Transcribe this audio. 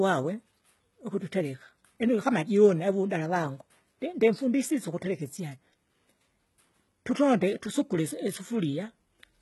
kwawe, ukututereka, inue kama june au undala vangu, ndi- ndinfundisise ukutereka isyai, tutonde tusukule isu- isufuria,